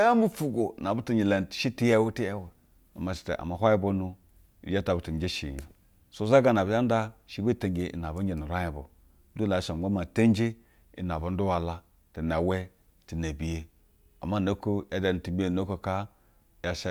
gembi fwugwo na butu nje la ci she te yeute yeu ama she ta mana hwaye bwumu yete butu nje she i-j ya o. So za gana ebi zha nda she te teyinje iyi ne abe njɛ na uraij bu dole yaa she magba maa teinje iyi ne abun nduwa la ti une we tine biye. Ama ana ko ya zhaje ni timbiyon una ko kaa. Ya sha